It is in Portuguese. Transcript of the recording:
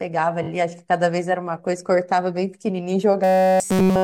pegava ali, acho que cada vez era uma coisa, cortava bem pequenininho e jogava em cima